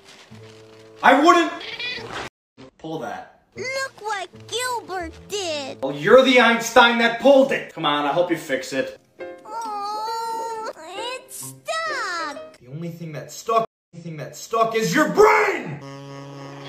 I wouldn't. Pull that. Look what Gilbert did. Well, you're the Einstein that pulled it. Come on, I hope you fix it. only thing that's stuck is your brain! no!